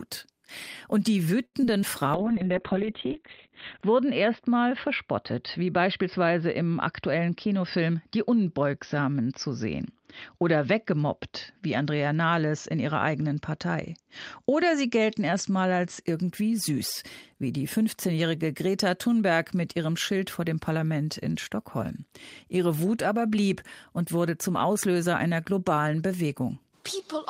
Und die wütenden Frauen in der Politik wurden erstmal verspottet, wie beispielsweise im aktuellen Kinofilm Die Unbeugsamen zu sehen. Oder weggemobbt, wie Andrea Nahles in ihrer eigenen Partei. Oder sie gelten erstmal als irgendwie süß, wie die 15-jährige Greta Thunberg mit ihrem Schild vor dem Parlament in Stockholm. Ihre Wut aber blieb und wurde zum Auslöser einer globalen Bewegung. People